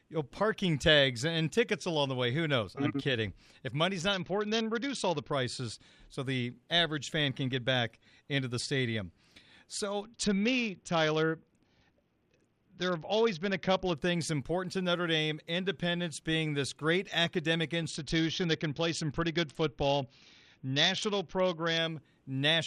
you know, parking tags and tickets along the way. Who knows? I'm mm-hmm. kidding. If money's not important, then reduce all the prices so the average fan can get back into the stadium. So to me, Tyler, there have always been a couple of things important to Notre Dame, independence being this great academic institution that can play some pretty good football, national program, national